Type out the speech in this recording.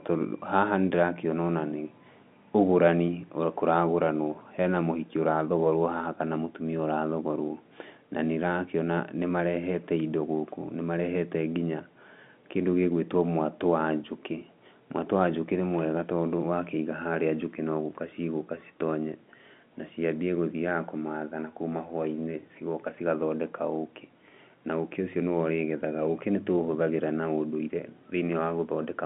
tondũ haha nĩndĩrakĩona ona nĩ ũgũrani kũragũranwo, hena mũhiki ũrathogorwo haha, kana mũtumia ũrathogorwo, na nĩ ndĩrakĩona nĩ marehete indo gũkũ, nĩmarehete kĩndũ gĩgwitwo mwatũ wa njũkĩ. Mwatũ wa njũkĩ nĩ mwega, tondũ wa kĩiga harĩa no gũka cigũka citonye na ciambie gũthiaga kũmatha na kũu mahũa-ina cigoka cĩgathondeka ũkĩ, na ũkĩ ũcio nĩwe ũrĩgethaga, na ũkĩ nĩ tũũhũthĩraga na ũndũire thĩiniĩ wa gũthondeka